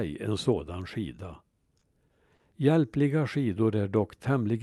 en sådan skida. Hjälpliga skidor är dock tämligen